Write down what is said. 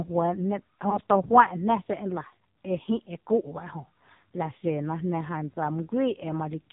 jöto juán’ jná xé’n’n lⱥ ejï’ e kúu’ bá ejö laxena jná jan dsa mý guíi mali